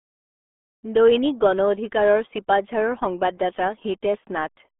দৈনিক গণ অধিকাৰৰ ছিপাঝাৰৰ সংবাদদাতা হিতেশ নাথ